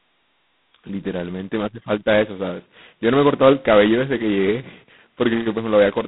Literalmente me hace falta eso, ¿sabes? Yo no me he cortado el cabello desde que llegué, porque pues me lo había cortado